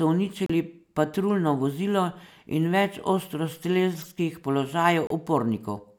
so uničili patruljno vozilo in več ostrostrelskih položajev upornikov.